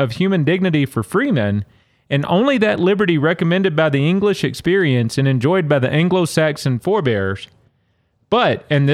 of human dignity for freemen, and only that liberty recommended by the English experience and enjoyed by the Anglo Saxon forebears. But, and